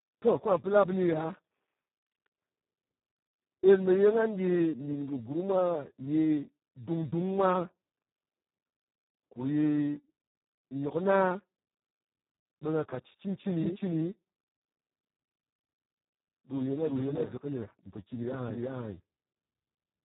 To, ko nga pɨn lap kɨni ngha, ɓe nɗin kɨ gurm mwa ye dung-dung mwa, kò ye nyòk na ɓe nga kàt shɨ cɨncɨni ɗo ye nga jɨ kɨni ngha, mpòkin gha ahanyɨ.